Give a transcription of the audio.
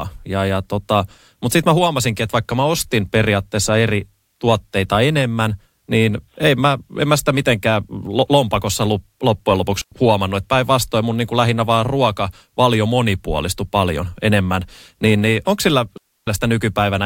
Ja, ja tota, Mutta sitten mä huomasinkin, että vaikka mä ostin periaatteessa eri tuotteita enemmän – niin ei mä, en mä sitä mitenkään lompakossa loppujen lopuksi huomannut. Että päinvastoin mun niin kuin lähinnä vaan ruoka valio monipuolistu paljon enemmän. Niin, niin onko sillä mielestä nykypäivänä